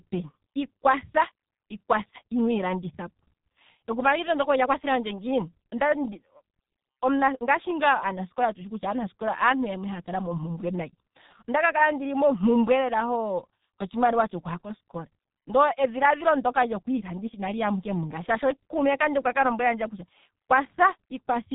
peni, ikwatha, ikwatha ino ilandithapo, ekumagidho ndoka olya kwathelandje ngiini, ondali ndi, ngashi ngaa aanasikola tuthsi kutya aanasikola aantu yamwe haya kala mompumbwe nayi, onda ka kala ndina ompumbwe hotshimaliwa tshoku ha koskola, maala edhilaadhilo ndoka lyokwi landithapo, inali yamo ike nande mungaye shaashi kuume kandje okwaka lombwelandje kutya kwatha. ikwatha